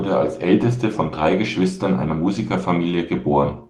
wurde als älteste von drei Geschwistern einer Musikerfamilie geboren.